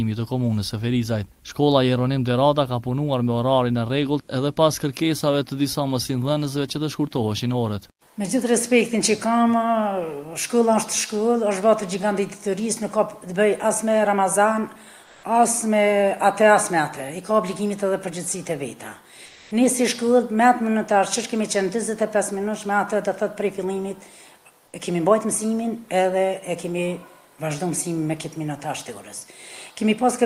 të komunës e Ferizajt. Shkolla Jeronim Derada ka punuar me orarin e regullt edhe pas kërkesave të disa mësin dhenëzve që të shkurtoheshin orët. Me gjithë respektin që kam, shkolla është shkollë, është batë gjigandit të rrisë, nuk ka të bëj asë me Ramazan, asë me ate, asë me ate. I ka obligimit edhe përgjëtësit e veta. Ne si shkullët me atë mënëtarë, në të arqësh kemi qënë 25 minush me atë dhe të thëtë prej fillimit, e kemi mbojtë mësimin edhe e kemi vazhdo mësim me këtë minotash të urës. Kemi pas